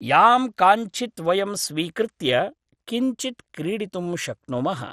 यां काञ्चित् वयं स्वीकृत्य किञ्चित् क्रीडितुं शक्नुमः